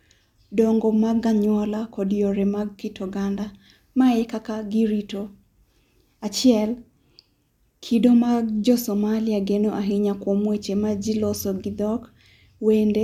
,dongo mag anyuola kod yore mag keto oganda. Mae akaka gi rito, achiel kido mag jo somalia geno ahinya kuom weche maji loso gi dhok, wende,